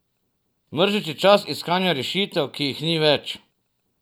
Mrzlični čas iskanja rešitev, ki jih ni več.